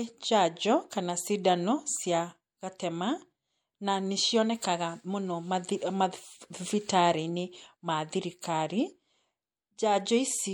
njanjo kana cindano cia gatema, na nĩcionekaga mũno mathibitarĩ-inĩ mathirikari. Njanjo ici,